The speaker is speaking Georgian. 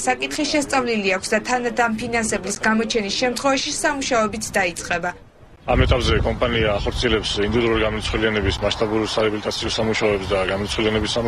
საკითხი შესწავლილი აქვს და თანდათან ფინანსების გამოჩენის შემთხვევაში სამუშაოებიც დაიწყება. ამ ეტაპზე კომპანია ახორციელებს ინდივიდუალური გამომცხელიანების მასშტაბურ სარეაბილიტაციო სამუშაოებს და გამომცხელიანების